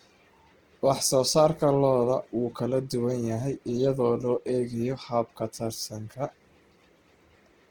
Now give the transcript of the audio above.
Wax soo saarka lo'du wuu kala duwan yahay iyadoo loo eegayo hababka taranta.